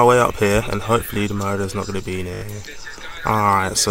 way up here and hopefully the murder's not gonna be near here. Alright, so